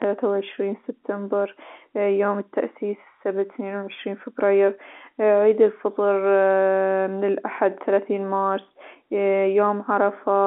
ثلاثة وعشرين سبتمبر، يوم التأسيس السبت إثنين وعشرين فبراير، عيد االفطر من الأحد ثلاثين مارس، يوم عرفة،